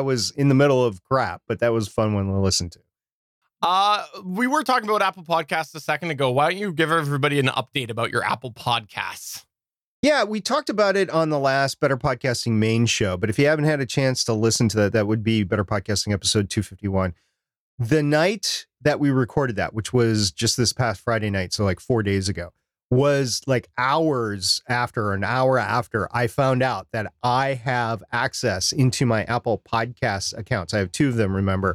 was in the middle of crap, but that was fun one to listen to. Uh, we were talking about Apple Podcasts a second ago. Why don't you give everybody an update about your Apple Podcasts? Yeah, we talked about it on the last Better Podcasting main show, but if you haven't had a chance to listen to that, that would be Better Podcasting episode 251. The night that we recorded that, which was just this past Friday night, so like four days ago, was like hours after, an hour after I found out that I have access into my Apple Podcasts accounts. I have two of them, remember,